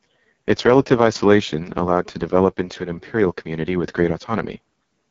Its relative isolation allowed to develop into an Imperial community with great autonomy.